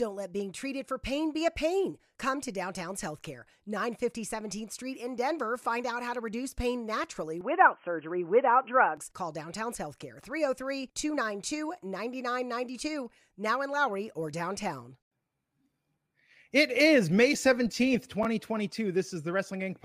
Don't let being treated for pain be a pain. Come to Downtown's Healthcare, 950 17th Street in Denver. Find out how to reduce pain naturally without surgery, without drugs. Call Downtown's Healthcare, 303 292 9992, now in Lowry or downtown. It is May 17th, 2022. This is the Wrestling Inc.